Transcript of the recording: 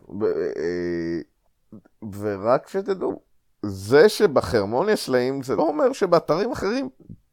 אה, אה, ורק שתדעו, זה שבחרמון יש סלעים זה לא אומר שבאתרים אחרים